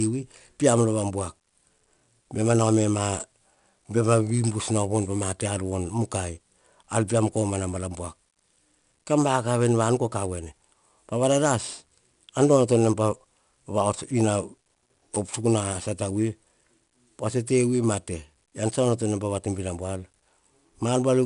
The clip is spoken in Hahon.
vi, pean. varam buak baim ma nau me ma, baim ma vibus ma te ar von, mukai, ar peam komana va rambuak. Ka vakav en vanu ka ka wen, pa va ra ras, yian to onoto nem pa op tsuk na sata vi? Pats tse te. vi mate, yian tsa va ono tuem pa vatobin ambuar, mar bua navi